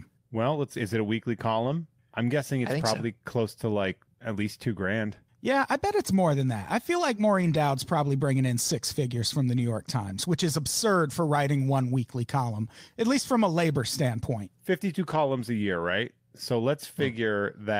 Well, it's is it a weekly column? I'm guessing it's probably so. close to like at least two grand. Yeah, I bet it's more than that. I feel like Maureen Dowd's probably bringing in six figures from the New York Times, which is absurd for writing one weekly column, at least from a labor standpoint. 52 columns a year, right? So let's hmm. figure